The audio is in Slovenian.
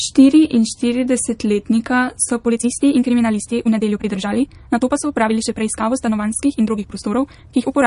Štiriinštiridesetletnika so policisti in kriminalisti v nedeljo pridržali, nato pa so opravili še preiskavo stanovanjskih in drugih prostorov, ki jih uporablja.